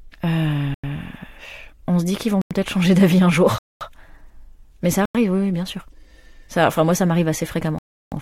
euh, on se dit qu'ils vont peut-être changer d'avis un jour. Mais ça arrive, oui, bien sûr. Ça, enfin, moi, ça m'arrive assez fréquemment, en